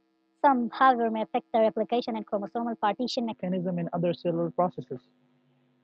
Some, however, may affect the replication or chromosomal partition mechanism, and other cellular processes.